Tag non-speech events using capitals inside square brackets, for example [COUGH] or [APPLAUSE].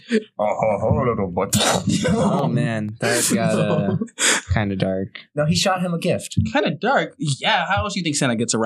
[LAUGHS] Oh, oh, oh, little butt. oh man, that got uh, [LAUGHS] kind of dark. No, he shot him a gift. Kind of dark. Yeah. How else do you think Santa gets